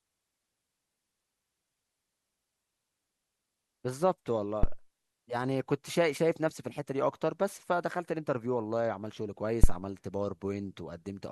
فبالظبط والله يعني كنت شايف شايف نفسي في الحته دي اكتر بس فدخلت الانترفيو والله عملت شغل كويس عملت باوربوينت وقدمت